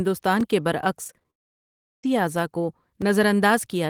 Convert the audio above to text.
ہندوستان کے برعکس جینسی اعضاء کو نظر انداز کیا